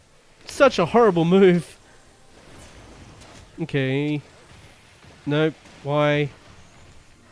Such a horrible move. Okay. Nope. Why?